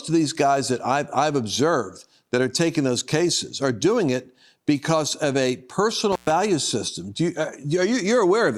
of these guys that I've, I've observed that are taking those cases are doing it because of a personal value system. Do you, uh, you, are aware of